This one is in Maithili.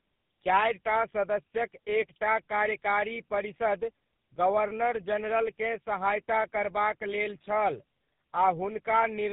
चारि टा सदस्यक एक टा कार्यकारी परिषद, गवर्नर जनरलकेँ सहायता करबाक लेल छल आ हुनका